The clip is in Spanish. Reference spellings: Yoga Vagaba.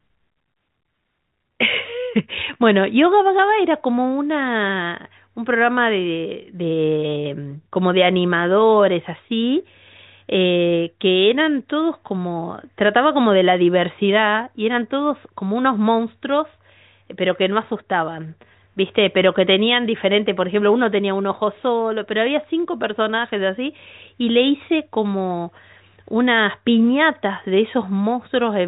Bueno, Yoga Vagaba era como una, un programa de, de, mm, como de animadores, así, eh, que eran todos como, trataba como de la diversidad y eran todos como unos monstruos, pero que no asustaban, ¿viste? Pero que tenían diferente, por ejemplo, uno tenía un ojo solo, pero había cinco personajes así y le hice como unas piñatas de esos monstruos